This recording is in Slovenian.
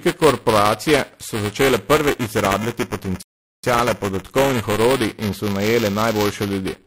korporacije so začele prve izrabljati potenciale podatkovnih orodij in so najele najboljše ljudi.